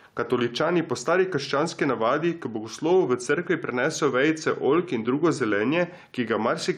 Katoličani po stari krščanski navadi k blagoslovu v cerkve prinesejo vejice oljk in drugo zelenje, ki ga marsikje